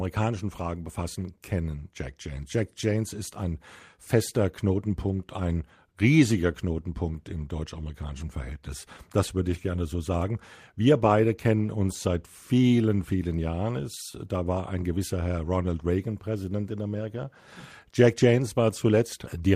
deutsch-amerikanischen Fragen befassen, kennen Jack Janes. Jack Janes ist ein fester Knotenpunkt, ein riesiger Knotenpunkt im deutsch-amerikanischen Verhältnis. Das würde ich gerne so sagen. Wir beide kennen uns seit vielen, vielen Jahren. da war ein gewisser Herr Ronald Reagan Präsident in Amerika. Jack Janes war zuletzt